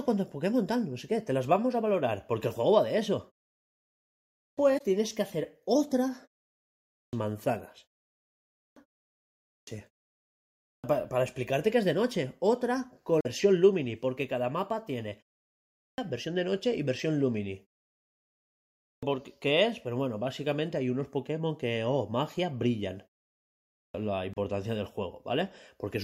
cuántos Pokémon tal? No sé qué, te las vamos a valorar, porque el juego va de eso. después tienes que hacer otra manzanas. noche para, explicarte que es de noche, otra con versión Lumini, porque cada mapa tiene versión de noche y versión Lumini. por qué es, pero bueno, básicamente hay unos Pokémon que, oh, magia, brillan. la importancia del juego, ¿vale? Porque es